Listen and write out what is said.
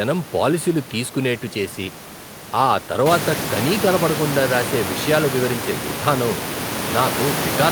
జనం పాలసీలు తీసుకోనేట్టు చేసి, ఆ తర్వాత కనీకనపడకుండా రాసే విషయాలు వివరించే విధానం నాకు వికారం